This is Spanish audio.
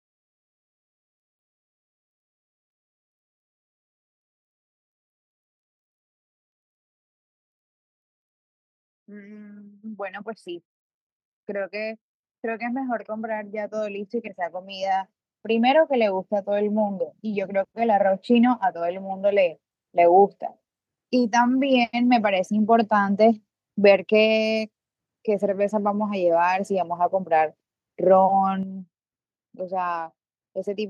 Mm, bueno, pues sí, creo que creo que es mejor comprar ya todo listo y que sea comida primero que le guste a todo el mundo. Y yo creo que el arroz chino a todo el mundo le, le gusta. Y también me parece importante ver qué, qué cervezas vamos a llevar, si vamos a comprar ron, o sea, ese tipo